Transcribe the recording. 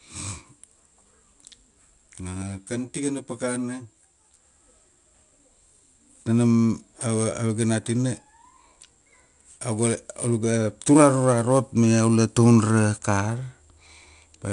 A, kan tikana pakana tanam, a avega natina, iau ga, avega tur aro rarot ma iau la taun ra kar, ba